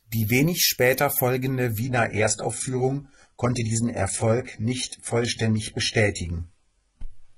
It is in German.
Die wenig später folgende Wiener Erstaufführung konnte diesen Erfolg nicht vollständig bestätigen.